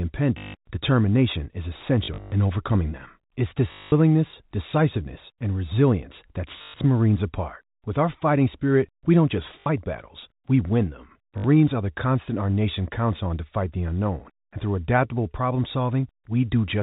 impending, determination is essential in overcoming them. It's this willingness, decisiveness, and resilience that sets Marines apart. With our fighting spirit, we don't just fight battles, we win them. Marines are the constant our nation counts on to fight the unknown, and through adaptable problem solving, we do just